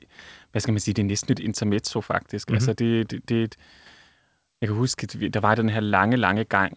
hvad skal man sige, det er næsten et intermezzo faktisk. Mm-hmm. Altså det, det, det er et, jeg kan huske, der var den her lange, lange gang,